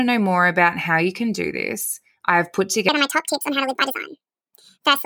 to know more about how you can do this, I have put together my top tips on how to live by design. Firstly,